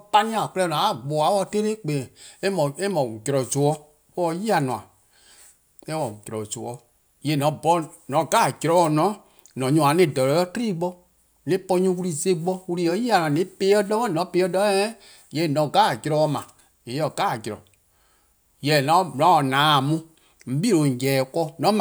pani-a' :or ne-a 'o a gboba dih-or dih :kpeen: :yee' or :mor zorn :zon 'o or se 'yi-dih :nmor. :yee' zorn :zon 'o. :yee' :mor :an 'bhorn :on 'ye zorn 'jeh nor-a' :ne-' :yee' mor-: nyor+-: a 'bor jeh-a 'do 'kpa :gwie: 'i, an po-' nyor+ wlu+ zon+ bo, wlu+ :en se-a 'yi-dih :nmor a po-ih nor 'zorn :mor :on po-ih nor 'zorn 'suh, :yee' zorn 'jeh nor 'ble, :yee' eh :se zorn 'jeh :nor. Jorwor :mor taa :na 'da mu, :on 'bei' :on :yeh-dih ken :mor :on